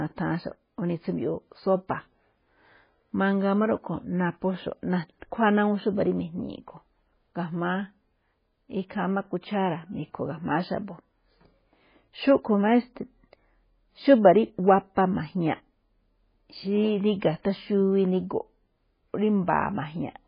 nu̱tha̱ánxo̱ꞌ gunitsu rí mbiꞌyuu sopa̱, mangaa máꞌ rúꞌkhue̱n naphóxo̱ꞌ, nakhuáa ná awúun xúba̱ rí mi̱jne̱e̱ a̱ꞌkhue̱n, ga̱jma̱á ikhaa máꞌ kuchára̱, me̱kho̱ ga̱jma̱á xa̱bo̱. Xúꞌkhue̱n máꞌ xúba̱ rí wapa ma̱jña̱ꞌ, xí ríga̱ tháan xuwi nigo̱ꞌ rí mba̱a̱ ma̱jña̱ꞌ